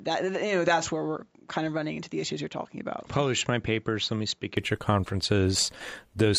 that you know that's where we're kind of running into the issues you're talking about. Publish my papers. Let me speak at your conferences. Those